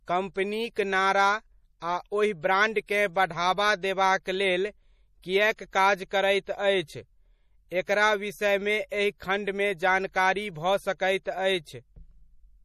कम्पनीक नारा आ ओहि ब्रांडकेँ बढ़ावा देबाक लेल किएक काज करैत अछि, एकरा विषयमे एहि खण्डमे जानकारी भऽ सकैत अछि।